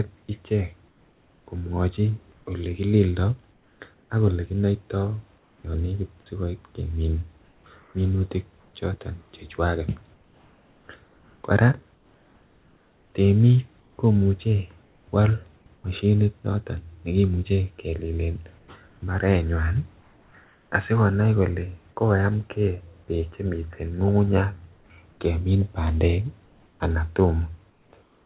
ichek komwochin olekilildoi ak olekinoitoi yo lekit sikopit kemin minutik choton chekwaket kora temiik komuchei koal moshinit noton nekimuche kelilen mbaret nywan asikonai kole kokoyam keminse ng'ung'unyat kemin bandek anan tomo